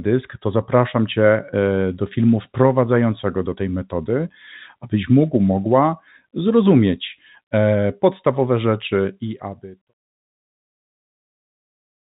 dysk, to zapraszam Cię e, do filmu wprowadzającego do tej metody, abyś mógł, mogła zrozumieć e, podstawowe rzeczy i aby to, co mówię tutaj w tych